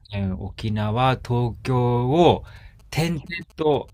県沖縄東京を転々と